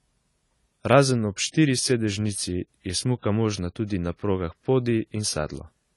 Razen ob štirisedežnici je smuka možna tudi na progah Podi in Sedlo.